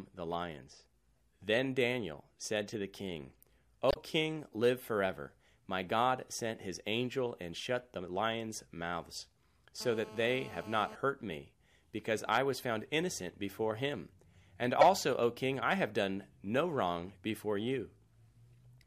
the lions? Then Daniel said to the king, O king, live forever. My God sent his angel and shut the lions' mouths, so that they have not hurt me, because I was found innocent before him. And also, O king, I have done no wrong before you.